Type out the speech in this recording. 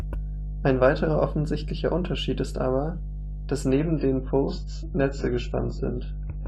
Ein weiterer offensichtlicher Unterschied ist aber, dass neben den Posts Netze gespannt sind.